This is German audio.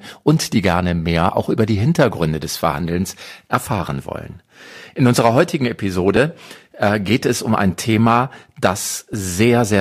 und die gerne mehr auch über die Hintergründe des Verhandelns erfahren wollen. In unserer heutigen Episode äh, geht es um ein Thema, das sehr, sehr